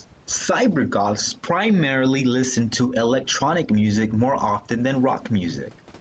Cybergoths primarily listen to electronic music more often than rock music.